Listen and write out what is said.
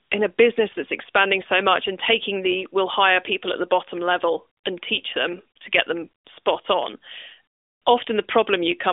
in a business that's expanding so much and taking the we'll hire people at the bottom level and teach them to get them spot on often the problem you come